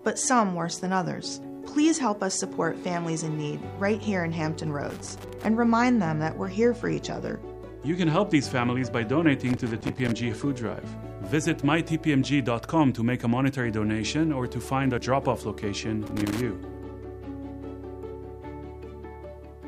but some worse than others. Please help us support families in need right here in Hampton Roads and remind them that we're here for each other. You can help these families by donating to the TPMG Food Drive. Visit mytpmg.com to make a monetary donation or to find a drop off location near you.